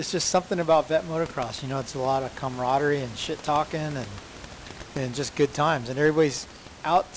just something about vet motocross. You know, it's a lot of camaraderie and shit talking and and just good times. And everybody's out